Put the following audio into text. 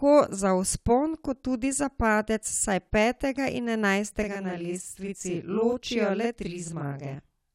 za vzpon kot tudi za padec, saj petega in enajstega na lestvici ločijo le tri zmage.